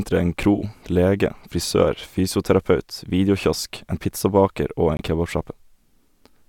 senteret en kro , lege , frisør, fysioterapeut, videokiosk, en pizzabaker og en kebabsjappe.